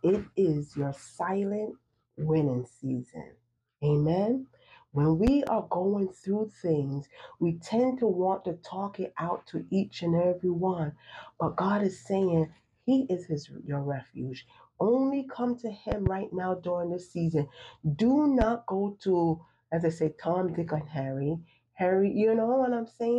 It is your silent winning season. Amen. When we are going through things, we tend to want to talk it out to each and every one. But God is saying, He is his your refuge. Only come to Him right now during this season. Do not go to, as I say, Tom, Dick, and Harry. Harry, you know what I'm saying?